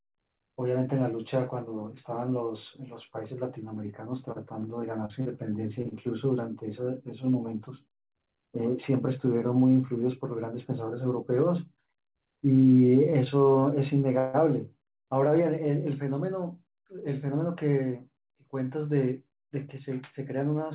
obviamente en la lucha cuando estaban los, los países latinoamericanos tratando de ganar su independencia, incluso durante eso- esos momentos eh, siempre estuvieron muy influidos por los grandes pensadores europeos y eso es innegable. Ahora bien, el, el fenómeno, el fenómeno que, que cuentas de, de que se, se crean unas,